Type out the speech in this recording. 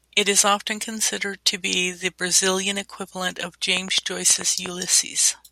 It is often considered to be the Brazilian equivalent of James Joyce's "Ulysses".